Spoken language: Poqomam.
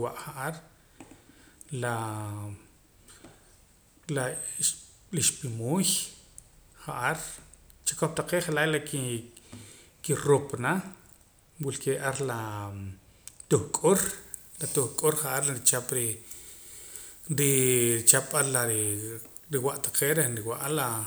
nkiwa'a ar laa laa ixpimuuy ja'ar chikop taee' je'laa' la ki'rupana wilkee ar laa tuhk'ur la tuhk'ur ja'ar richap ri riichap ar la riwa'a' taqee' reh nriwa'a laa